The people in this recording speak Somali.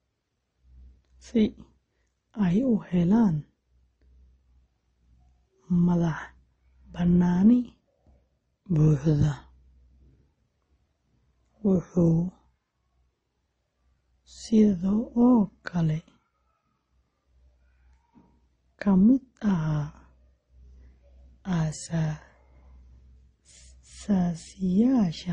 si ay u helaan madax-bannaani buuxda. Wuxuu sidoo kale ka mid ahaa aas-aasayaashii